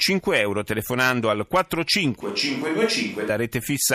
5 euro telefonando al 45525 da rete fissa